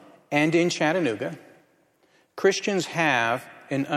and in Chattanooga, Christians have an